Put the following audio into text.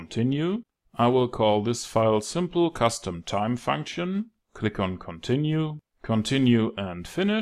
Continue. I will call this file Simple Custom Time function, click on Continue, Continue and Finish.